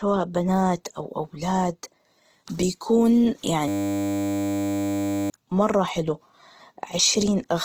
سواء بنات أو أولاد, بيكون يعني مرة حلو, عشرين